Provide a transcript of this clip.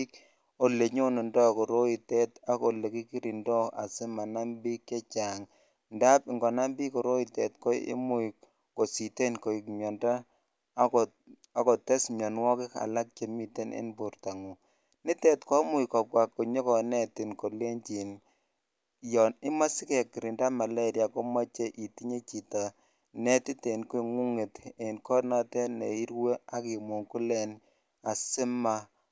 ole nyundundo koroitet ak ele kikirindo asimanam biik chechang ndap ngonam biik koroitet koimuch kositen koik miondo akotess mionwokik alak chemiten en bortangung nitet komuch kobwa inyokonetit kolenchin yoon imoe sikekirinda malaria komoche itinye chito netit en kongunget ii en kot notektneirue akimungulen asimasusin